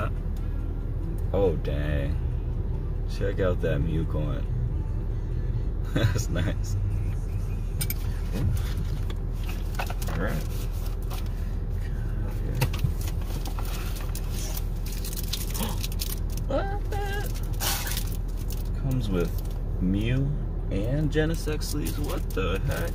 Oh, dang. Check out that Mew coin. That's nice. Yeah. All right. Comes with Mew and Genesect sleeves. What the heck?